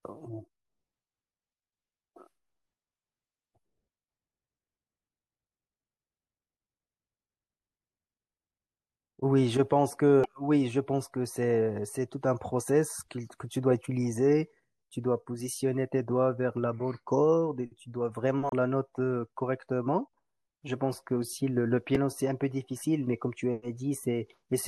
Oui, je pense que oui, je pense que c'est c'est tout un process qu'il- que, tu dois utiliser. Tu dois positionner tes doigts vers la bonne corde et tu dois vraiment la note euh, correctement. Je pense que aussi le, le piano c'est un peu difficile, mais comme tu as dit, c'est il